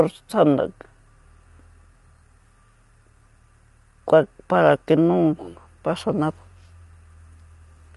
saná pára que no pasa nadá.